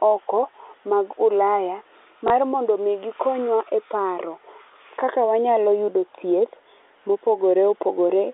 maoko mag ulaya mar mondo mi gikonywa e paro kaka wanyalo yudo thieth mopogore opogore